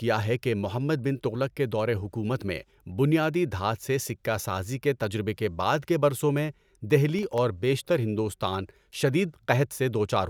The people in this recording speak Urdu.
کیا ہے کہ محمد بن تغلق کے دور حکومت میں بنیادی دھات سے سکہ سازی کے تجربے کے بعد کے برسوں میں، دہلی اور بیشتر ہندوستان شدید قحط سے دو چار